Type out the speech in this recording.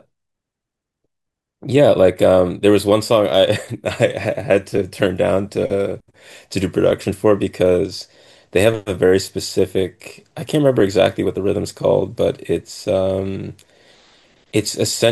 Yeah, like um there was one song I I had to turn down to to do production for because they have a very specific I can't remember exactly what the rhythm's called, but it's um it's